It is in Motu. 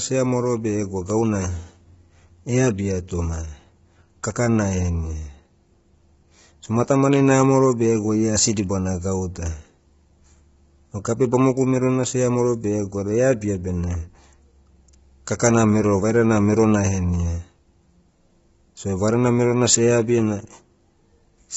seh ea maoroa beh egwa gauna, eabia toma, kakana ehenia. So matamanai naha maoroa beh egwa ia asi dibana gauta. O gabeai bamogu merona seh ea maoro beh egwa eabia bena, kakana mero vairana merona ehenia. So vairana merona seh eabia na,